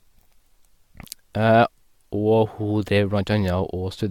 Og hun dreiv blant anna og